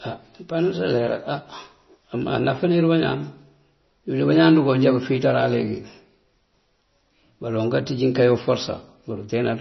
Á pano soler á amáa náfánir bañaan. Uwël wí bañaan dukoojo bunk fiţaran leengi. Baloŋ kanţíj inkee uforësa búund teená